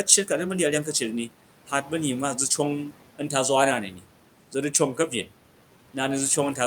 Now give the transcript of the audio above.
Ka̱ccet ka zu bun dyaat ryang ka̱ccet u ni, hat ba̱nying ma zu cong a̱ntazwa na ni, zu ru cong ka̱byen na zu cong